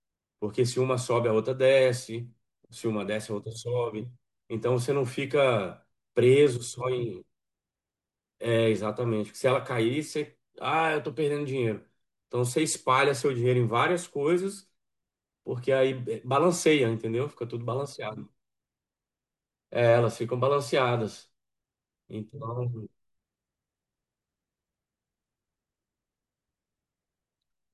porque se uma sobe, a outra desce, se uma desce, a outra sobe. Então você não fica preso só É, exatamente. se ela cair, você. Ah, eu tô perdendo dinheiro. Então você espalha seu dinheiro em várias coisas, porque aí eh, balanceia, entendeu? Fica tudo balanceado. É, elas ficam balanceadas. Então.